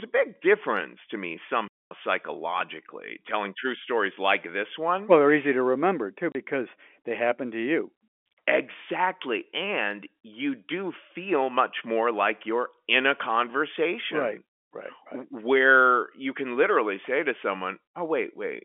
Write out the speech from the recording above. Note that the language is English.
a big difference to me somehow psychologically telling true stories like this one. Well, they're easy to remember too because they happened to you. Exactly. And you do feel much more like you're in a conversation. Right, right, right. Where you can literally say to someone, Oh, wait, wait,